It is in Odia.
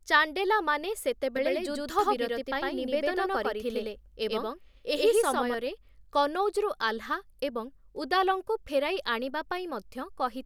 ଚାଣ୍ଡେଲାମାନେ ସେତେବେଳେ ଯୁଦ୍ଧବିରତି ପାଇଁ ନିବେଦନ କରିଥିଲେ ଏବଂ ଏହି ସମୟରେ କନୌଜରୁ ଆଲ୍‌ହା ଏବଂ ଉଦାଲଙ୍କୁ ଫେରାଇ ଆଣିବା ପାଇଁ ମଧ୍ୟ